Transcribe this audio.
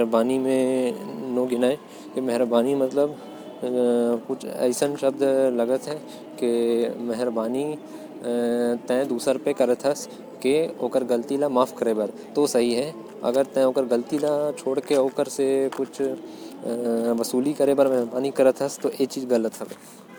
समाज बेहतर बनहि।